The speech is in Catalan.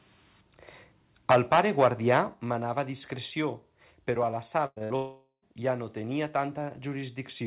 El pare guardià manava discreció, però a la sala de ja no tenia tanta jurisdicció.